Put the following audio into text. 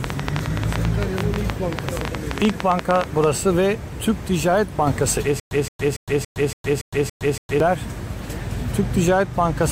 İlk banka burası ve Türk Ticaret Bankası. bilirler. Türk Ticaret